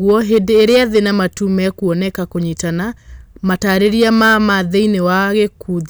ũguo, hindĩ ĩrĩa thĩ na matu mekuoneka kũnyitana, matarĩria ma ma thĩiniĩ wa gũkũthĩ